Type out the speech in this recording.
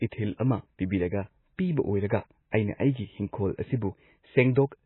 ꯏꯊꯤꯜ ꯑꯃ ꯄꯤꯕꯤꯔꯒ ꯄꯤꯕ ꯑꯣꯏꯔꯒ ꯑꯩꯅ ꯑꯩꯒꯤ ꯍꯤꯡꯈꯣꯜ ꯑꯁꯤꯕꯨ ꯁꯦꯡꯗꯣꯛ